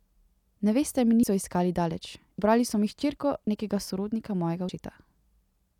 Neveste mi niso iskali daleč, izbrali so mi hčerko nekega sorodnika mojega očeta.